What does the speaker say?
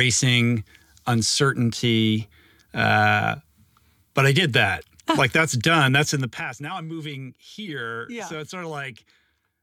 embracing uncertainty. Uh, but I did that. like that's done. That's in the past. Now I'm moving here. Yeah. So it's sort of like